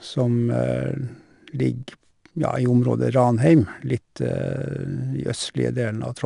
Som l ligger, ja, i området Ranheim, litt i østlige delen av